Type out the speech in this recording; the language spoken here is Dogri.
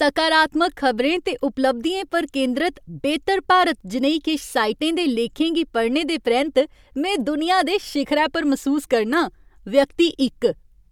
सकारात्मक खबरें ते उपलब्धियें पर केंदरत "बेहतर भारत" जनेही किश साइटें दे लेखें गी पढ़ने दे परैंत्त में दुनिया दे शिखरै पर मसूस करनां। व्यक्ति इक